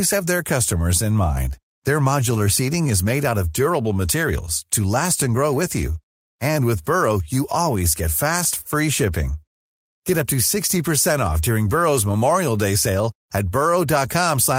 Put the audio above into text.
with you and with برو you always get fast free shipping memorial